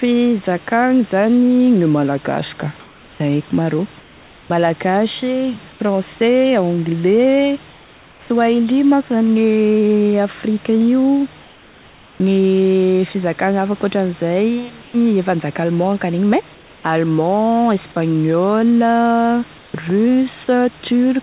fizakagny zany e Malagasy ka zay eky ma ro Malagasy e Français, gn'Anglais, Swaili manko gn'any Afrique io, fizakagny hafa ankoatran'izay efa nizaka Allemand iaho kanegny mein, Allemand, Russe, Turque,